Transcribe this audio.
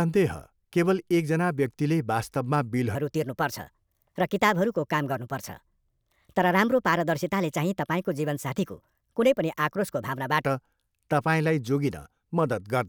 निस्सन्देह, केवल एकजना व्यक्तिले वास्तवमा बिलहरू तिर्नुपर्छ र किताबहरूको काम गर्नुपर्छ, तर राम्रो पारदर्शिताले चाहिँ तपाईँको जीवनसाथीको कुनै पनि आक्रोशको भावनाबाट तपाईँलाई जोगिन मद्दत